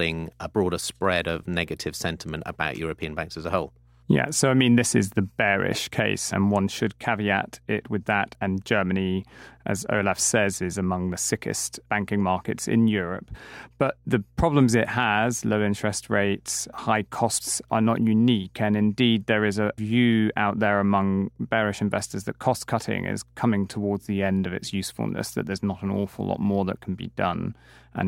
a broader spread of negative sentiment about European banks as a whole. Yeah, so I mean, this is the bearish case, and one should caveat it with that. And Germany, as Olaf says, is among the sickest banking markets in Europe. But the problems it has low interest rates, high costs are not unique. And indeed, there is a view out there among bearish investors that cost cutting is coming towards the end of its usefulness, that there's not an awful lot more that can be done. And